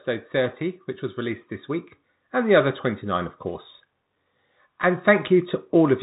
episode 30, which was released this week, and the other 29, of course. And thank you to all of